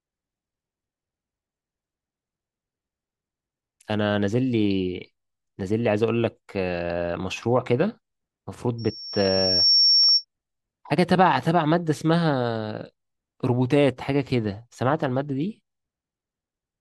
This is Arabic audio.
انا نازل لي نازل لي عايز اقول لك آه، مشروع كده المفروض بت آه، حاجه تبع تبع ماده اسمها روبوتات حاجه كده سمعت عن الماده دي